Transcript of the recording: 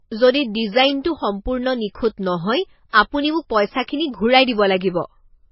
যদি ডিজাইনটো সম্পূৰ্ণ নিখুঁত নহয়, আপুনি মোক পইচাখিনি ঘূৰাই দিব লাগিব।